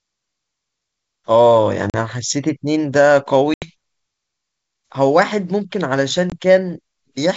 اه يعني انا حسيت اتنين ده قوي هو واحد ممكن علشان كان بيحكي